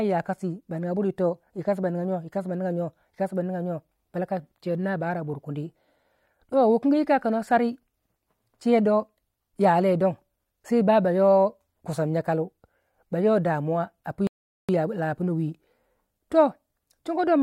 yiyi kasi ba niga buri yitoh yikasi ba niga jyo ba niga jyo palka cheu dina ba arburi kuni toh wukan ge yika kano sari chedo ya lei dong saiba ba yo kusan jyakalu ba yo damuwa apii lapino wii toh shodon